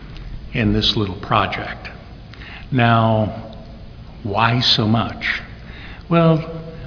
in this little project. Now, why so much? Well,